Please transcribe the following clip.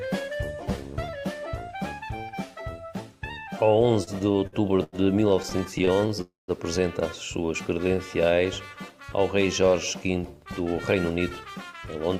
Ao 11 de outubro de 1911 apresenta as suas credenciais ao rei Jorge V do Reino Unido, em Londres,